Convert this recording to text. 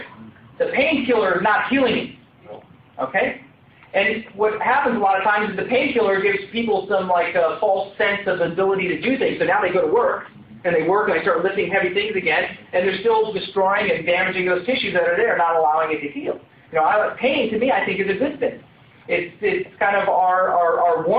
The painkiller is not healing it. Okay? And what happens a lot of times is the painkiller gives people some like a false sense of ability to do things. So now they go to work and they work and they start lifting heavy things again, and they're still destroying and damaging those tissues that are there, not allowing it to heal. You know, pain to me, I think, is a good thing. It's, it's kind of our, our, our warning,